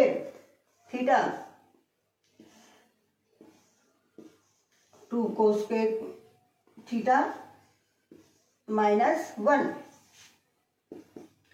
theta two cos square theta minus one